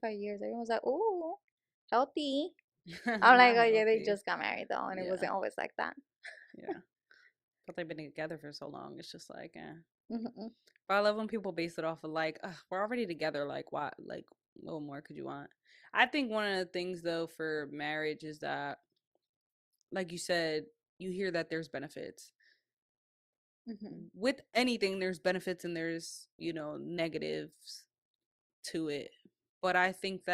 years. Everyone's like, oh, healthy. I'm like, oh yeah, they just got married though, and yeah. it wasn't always like that. yeah. But they've been together for so long. It's just like, eh. Mm-hmm. But I love when people base it off of like, we're already together. Like, why? Like, what more could you want? I think one of the things though for marriage is that, like you said, you hear that there's benefits. Mm-hmm. With anything, there's benefits and there's you know negatives to it. But I think